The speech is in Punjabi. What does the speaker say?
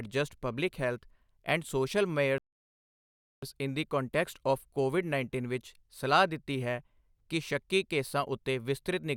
adjust public health and social measures in the context of COVID ਉੱਨੀ ਵਿਚ ਸਲਾਹ ਦਿੱਤੀ ਹੈ ਕਿ ਸ਼ੱਕੀ ਕੇਸਾਂ ਉੱਤੇ ਵਿਸਤ੍ਰਿਤ